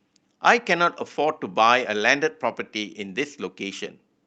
I cannot afford to buy a landed property in this location